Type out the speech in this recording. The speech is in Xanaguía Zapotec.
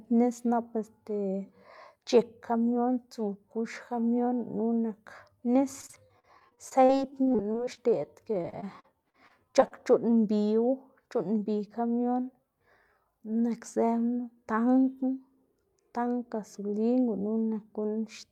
nis nap este c̲h̲ek kamion dzu gux kamion, gunu nak nis, seidna gunu xdeꞌdga c̲h̲ak c̲h̲uꞌnn mbiwu, c̲h̲uꞌnn mbi kamion, gunu nakzë gunu tangna tang gasolin gunu nak guꞌn